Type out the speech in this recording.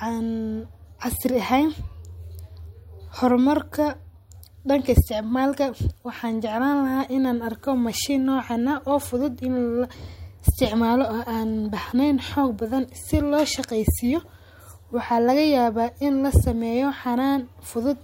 an casri eheen. Hormarka daanka isticmalka waxan jeclaan laha inan arko machine noocan oo fudhud in la isticmaalo aan ubahneyn xoog badhan si loo shaqeysiyo. Waxa laqayawa in lasemeyo xanaan fudhud